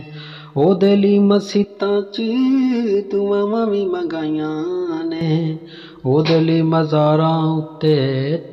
ओदली मसीता च दुआव भी मंगाइया ने ਉਦਲੀ ਮਜ਼ਾਰਾਂ उत्ते